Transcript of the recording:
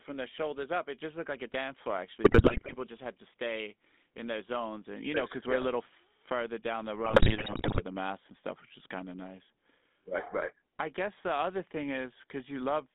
from their shoulders up, it just looked like a dance floor actually. But like people just had to stay in their zones, and you know, because we're a little further down the road, you didn't have to wear the masks and stuff, which was kind of nice. Right, right. I guess the other thing is because you love